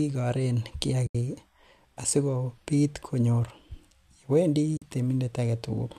chekigaren kiagik ih asiko kit konyor. Wendii temindet aketugul